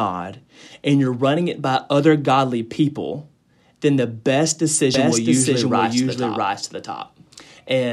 God and you're running it by other godly people, then the best decision will usually rise to the top.